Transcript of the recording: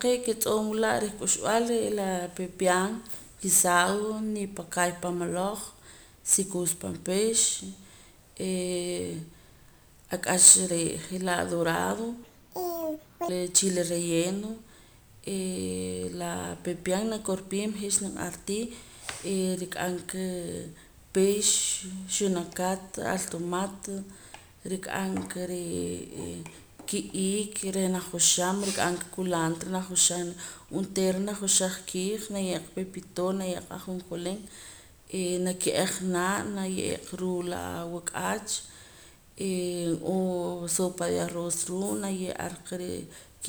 taqee' ke tz'oo nwila' reh k'uxb'al re' laa pepian guisado nipakaay pan maloj sikuux pan pix eh ak'ach je'laa' dorado eh wula chile relleno eh la pepian nakorpiim je' xniq'ar tii eh rik'am ka ripix xunakat altomat rik'am ka re' eh ki' iik reh najoxam rik'am ka kulaantra najoxam onteera najoxaj kiij naye'qa pepitoria ajonjolín eh nake'aj naa' na ye'qa ruu' la awak'aach eh n'oo sopa de arroz ruu' naye'ar qa ree'